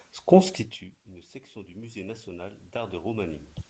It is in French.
constitue une section du musée national d'Art de Roumanie.